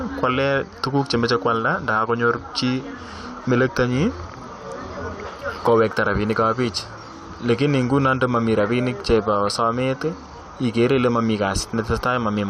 ko ale tuguk che mache koalda anda kakonyor chi melekta nyi kowekta rapinik ap pich. Lakini nguno nda mami rapinik chepo samet ikere nguno ile mamj kasit ne tese tai, mami